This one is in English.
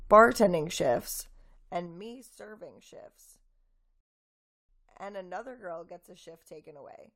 bartending shifts and me serving shifts. And another girl gets a shift taken away.